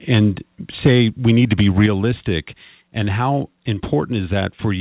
and say we need to be realistic and how important is that for